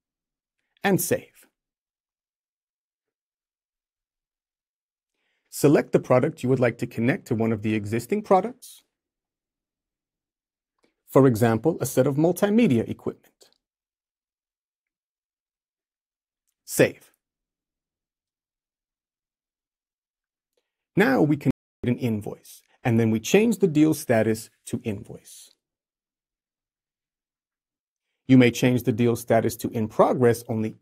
and save. Select the product you would like to connect to one of the existing products, for example, a set of multimedia equipment. Save. Now we can an invoice, and then we change the deal status to invoice. You may change the deal status to in progress only